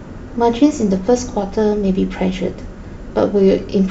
margins in the first quarter may be pressured but will improve